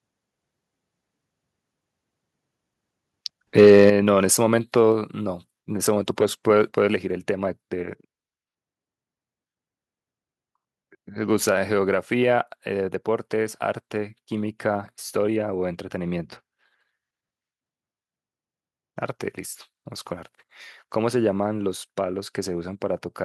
eh, no, en este momento no. En este momento puedes, puedes, puedes elegir el tema de- ¿Te gusta geografía, eh, deportes, arte, química, historia o entretenimiento? Arte, listo. Vamos con arte. ¿Cómo se llaman los palos que se usan para tocar